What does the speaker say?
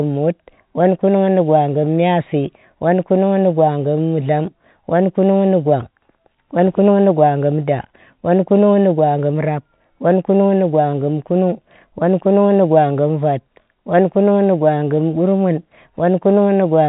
mudlam, whon kunung ni gwan. whon kunung ni gwangum da, whont kunung ni gwagum rap, whon kunung ni gwagum kunung, whon kunng ni gwagum vat, whon kunung ni gwagum qurmun, whon kunung ni gwagum